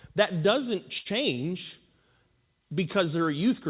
That doesn't change because they're a youth